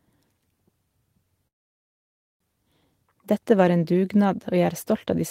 Dette var en dugnad, og jeg er stolt av